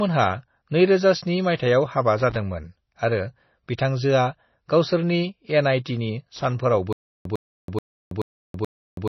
2007 मायथायाव हाबा जादोंमोन आरो बिथांजोआ गावसोरनि एन.आई.टीनि सानफोरावबो